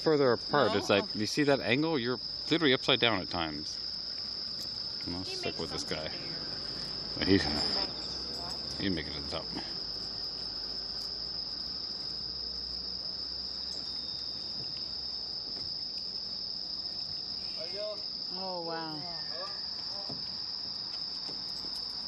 further apart. No? It's like you see that angle. You're literally upside down at times. I'm stick with this guy. But he's he make it to the top. Oh wow.